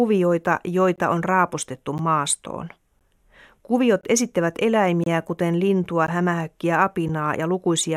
kuvioita, joita on raapustettu maastoon. Kuviot esittävät eläimiä, kuten lintua, hämähäkkiä, apinaa ja lukuisia